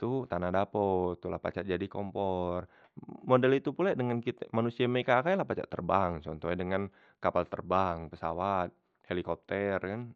tu tanah dapo, tula pacak jadi kompor, model itu pulek dengan kit manusie me kak ahai la pacak terbang contoh e dengan kapal terbang pesawat, helikopter kan